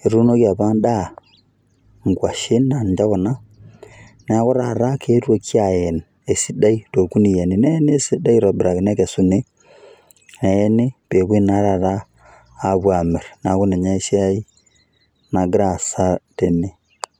etuunoki apa endaa, inkwashen na ninche kuna, neeku taata ketuoki aen esidai torkuniyiani, neena esidai aitobiraki nekesuni, neeni pepoi na taata apuo amir. Neeku ninye siai nagira aasa tene.